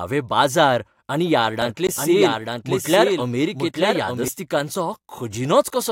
बाजार आनी यार्डांतले सेल म्हटल्यार अमेरिकेंतल्या यादस्तिकांचो खजिनोच कसो